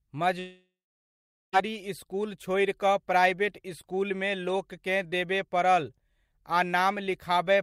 सरकारी इसकुल छोड़ि कऽ प्राइवेट इसकुलमे लोककेँ देबय पड़ल आ नाम लिखाबय